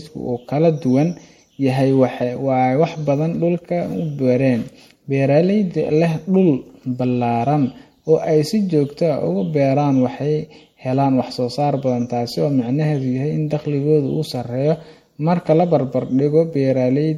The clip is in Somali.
uu u kala duwan yahay waa baaxadda dhulka ay beeraan. Beeraleyda leh dhul ballaaran oo ay si joogto ah ugu beeraan waxay helaan wax-soo-saar badan, taasoo micnaheedu yahay in dakhligooda uu sareeyo marka la barbar dhigo beeraleyda